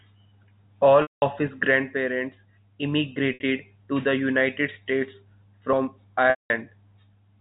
All of his grandparents immigrated to the United States from Ireland.